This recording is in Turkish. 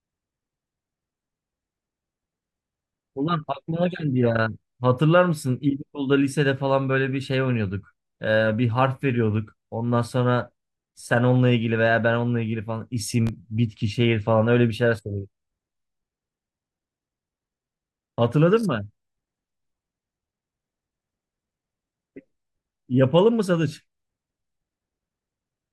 Ulan aklıma geldi ya. Hatırlar mısın? İlkokulda, lisede falan böyle bir şey oynuyorduk. Ee, bir harf veriyorduk. Ondan sonra sen onunla ilgili veya ben onunla ilgili falan isim, bitki, şehir falan öyle bir şeyler söylüyorduk. Hatırladın mı? Yapalım mı Sadıç?